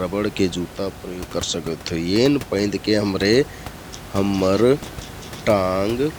रबडके जुत्ता प्रयोग करसकत होइ । एन पैंधके हमरे हम्मर टाँङ्ग,